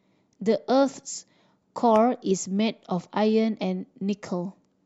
the earth's core is made of iron and nickel